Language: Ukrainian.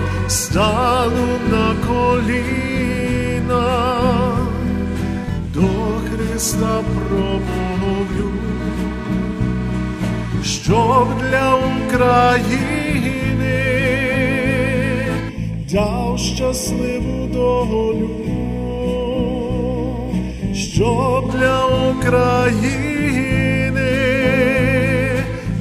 стану на коліна, до Христа промовлю, щоб для України дав щасливу долю щоб для України